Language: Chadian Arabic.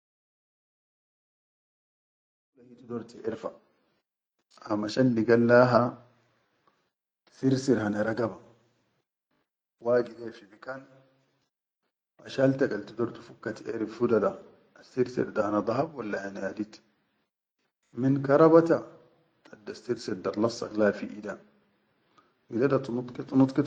fingama wade shuna kula hi tudor tiʼarfa ha mashat ligat laha sirsir hana ragaba wagi le fi bikan, wa shalta gal tudor tufukka tiʼerif hudada assirsir hana dahab walla han hadid, min karabataa daddassirsir dallassak la fi eida, gide da tinud ke tinud ke